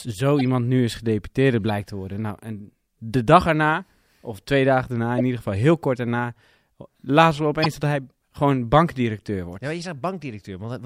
zo iemand nu is gedeputeerde blijkt te worden. Nou, en de dag erna, of twee dagen daarna, in ieder geval heel kort daarna, lazen we opeens dat hij gewoon bankdirecteur wordt. Ja, maar je zegt bankdirecteur, want